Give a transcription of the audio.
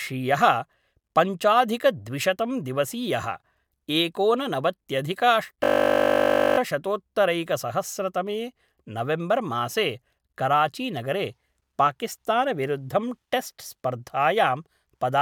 वर्षीयः पञ्चाधिकद्विशतं दिवसीयः, एकोननवत्यधिकाष्टशतोत्तरैकसहस्रतमे नवेम्बर्मासे कराचीनगरे पाकिस्तानविरुद्धं टेस्ट्स्पर्धायां